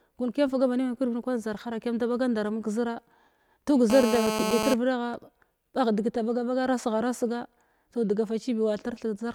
bimokiyam fuga ba nimyam kirivid kwan zarhara kiyam da baga ndara num kəzira tug zir thaɓa kiɗɗira tirvidagha ɓagh degita a ɓaga ɓa radgha rasga toh dega facibi wa thitr theg kəzarh